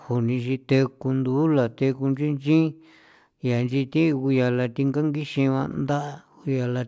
kunixin tekundula the kuu nchinchin ya inchi thi guyala thinga ngixin ba nda ya la